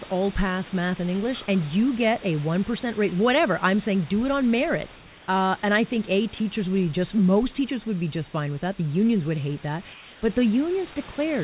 all passed math and English, and you get a one percent raise. Whatever. I'm saying, do it on merit. Uh, and I think a teachers would be just most teachers would be just fine with that. The unions would hate that, but the unions declared